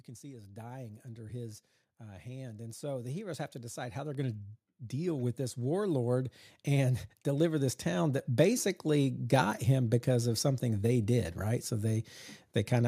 can see is dying under his uh, hand. And so the heroes have to decide how they're going to deal with this warlord and deliver this town that basically got him because of something they did, right? So they they kind